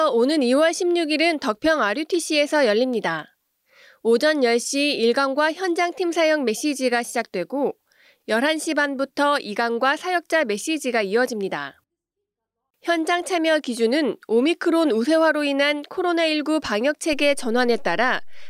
오는 2월 16일은 덕평 RUTC에서 열립니다. 오전 10시 1강과 현장팀 사역 메시지가 시작되고 11시 반부터 2강과 사역자 메시지가 이어집니다. 현장 참여 기준은 오미크론 우세화로 인한 코로나19 방역 체계 전환에 따라